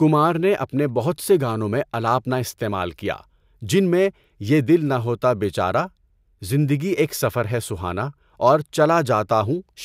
کمار نے اپنے بہت سے گانوں میں الاپنا استعمال کیا، جن میں یہ دل نہ ہوتا بیچارا، زندگی ایک سفر ہے سُہانا، اور چلا جاتا ہوں